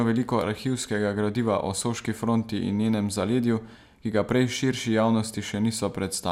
veliko arhivskega gradiva o soški fronti in njenem zaledju, ki ga prej širši javnosti še niso